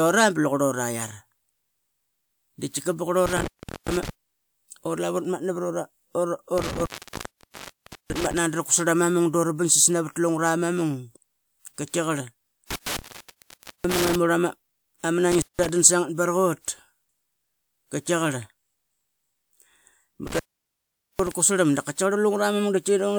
basut ra blu qurluraiara. De ba qurlura dura lavu rratmatna pra dra qutsarl ama munga dura bingsas navat lungra ma mung qatkiqarl. murl ama naingista tatdan sangat barakut qatkiqarl murl kutsarlam. Da qatkiaqarl lungra ma ming di